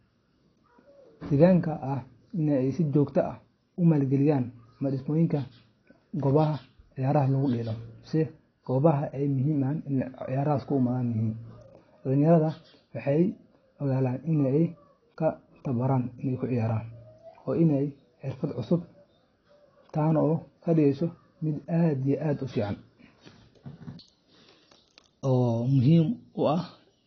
deegaanka ayaa ah in ay si joogto ah ugu maalgashadaan dhismaha iyo dayactirka goobaha ciyaaraha. Goobahaas waxay muhiim u yihiin dhalinyarada, maxaa yeelay waxay u oggolaanayaan in ay ku tababaraan, ku ciyaaraan, iyo in ay helaan xirfado cusub, taan oo kadigeso mid aad iyo aad u fican oo muhim u ah.